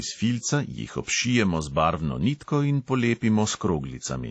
iz filca, jih obšijemo z barvno nitko in polepimo s kroglicami.